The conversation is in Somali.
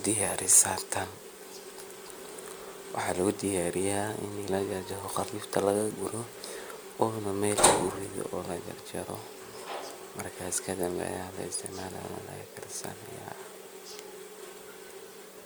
udiyaarisa taan waxaan udiyaariyaa inii lagajaro qafuufta lagaaguro oo na meel lagurido oo lajarjaaro markaas kadiib na laisticmaalo ayaa lakarsanayaa.